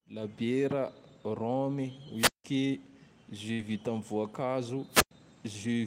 Lrbiera, Rhumy, whisky, jus vita am voakazo, jus